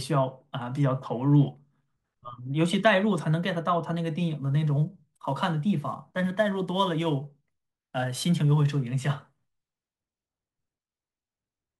需要啊、比较投入，嗯，尤其代入才能 get 到他那个电影的那种好看的地方，但是代入多了又，呃，心情又会受影响。